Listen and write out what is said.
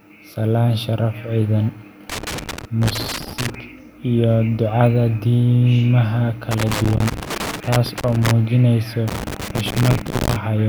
salaan sharaf ciidan, muusig, iyo ducada diimaha kala duwan, taas oo muujinaysa xushmadda loo hayo